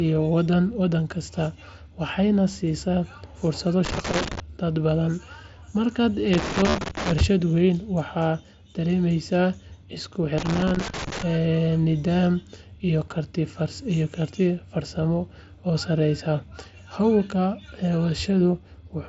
waddan kasta, waxayna siisaa fursado shaqo dad badan. Markaad eegto warshad weyn, waxaad dareemaysaa isku xirnaan, nidaam, iyo karti farsamo oo sareysa. Hawlgalka warshaduhu wuxuu